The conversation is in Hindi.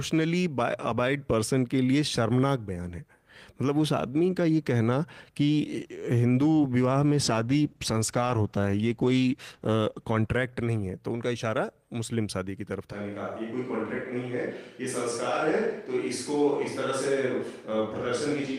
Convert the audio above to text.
अबाइड पर्सन के लिए शर्मनाक बयान है मतलब उस आदमी का ये कहना कि हिंदू विवाह में शादी संस्कार होता है ये कोई कॉन्ट्रैक्ट नहीं है तो उनका इशारा मुस्लिम शादी की तरफ था निकाह ये कोई कॉन्ट्रैक्ट नहीं है ये संस्कार है तो इसको इस तरह से प्रदर्शन की चीज़ बनाने